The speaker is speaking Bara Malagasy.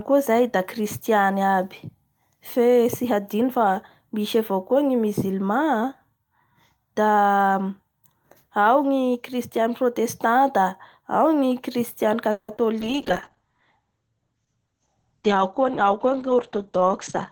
koa zay da kristiany aby fe tsy hadino fa ao